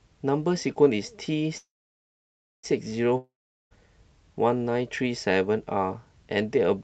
number sequence is T six zero one nine three seven R and date of